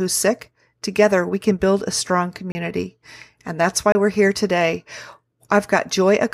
who's sick, together we can build a strong community. And that's why we're here today. I've got Joy